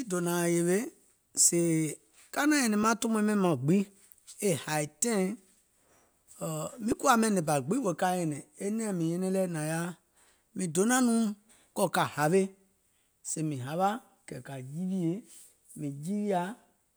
dònȧȧŋ yèwè sèè ka naȧŋ nyɛ̀nɛ̀ŋ maŋ tòmoim mɛɛ̀ŋ maŋ gbiŋ e hàì taìŋ, ɔ̀ɔ̀ miŋ kuwȧ ɓɛìŋ nɛ̀ŋ bà gbiŋ wèè ka nyɛ̀nɛ̀ŋ, ɔ̀ɔ̀ e nɛɛ̀ŋ mìŋ nyɛnɛŋ lɛ̀ naŋ yaȧ, donȧŋ kɔ̀ ka hawe, sèè mìŋ hawà kɛ̀ kȧ jiwiè, mìŋ jiwià